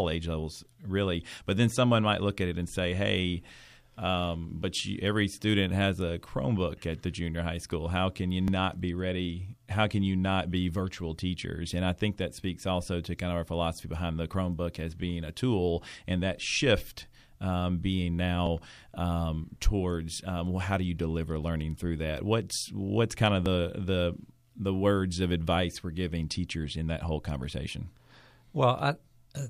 age levels really. But then someone might look at it and say, hey. Um, but you, every student has a Chromebook at the junior high school. How can you not be ready? How can you not be virtual teachers? And I think that speaks also to kind of our philosophy behind the Chromebook as being a tool and that shift um, being now um, towards um, well, how do you deliver learning through that? What's what's kind of the the the words of advice we're giving teachers in that whole conversation? Well, I, uh,